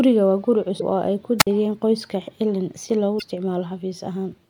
Gurigu waa guri cusub oo ay ku deeqeen qoyska Elneny si loogu isticmaalo xafiis ahaan.